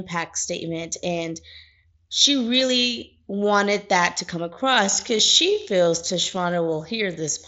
impact statement, and she really wanted that to come across because she feels Tishwana will hear this